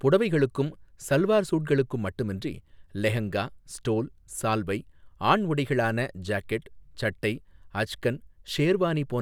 புடவைகளுக்கும் சல்வார் சூட்களுக்கும் மட்டுமின்றி, லெஹெங்கா, ஸ்டோல், சால்வை, ஆண் உடைகளான ஜாக்கெட், சட்டை, அச்கன், ஷேர்வானி